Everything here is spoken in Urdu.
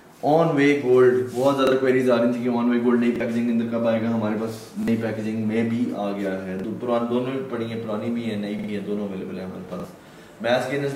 آن وے گولڈ بہت زیادہ کوئریز آ رہی تھی کہ آن وے گولڈ نئی پیکجنگ اندر کب آئے گا ہمارے پاس نئی پیکجنگ میں بھی آ گیا ہے تو پران دونوں بھی پڑی ہیں پرانی بھی ہیں نئی بھی ہیں دونوں اویلیبل ہیں ہمارے پاس میس گینرس